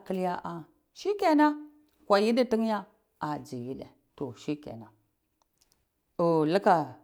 kil ya toh shikenan kwa yidi tine ya a dziyide toh shiken toh lika